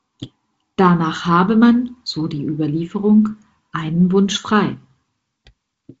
Danach habe man, so die Überlieferung, einen Wunsch frei.